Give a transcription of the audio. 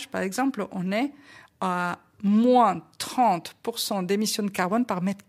par exemple, on est à moins 30% d'émissions de carbone par mètre